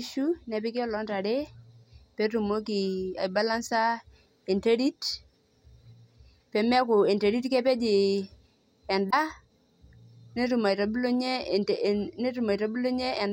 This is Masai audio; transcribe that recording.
nkishu nepiki oloo ntare petumoki ai balance enterit pemeku enterit kepej endaa netum aitubulunyie